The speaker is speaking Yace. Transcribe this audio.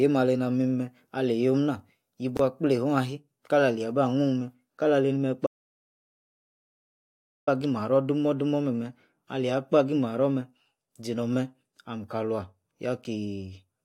aleina mim- meh. alei yo'm- nah. yibua gbleiho ahi. kalialia ba nuhn meh. kalei nimeh kpah kpagi marror dumor- dumor meh-meh, alia- kpagi marro meh. zinor- meh. anka lua, yakiii.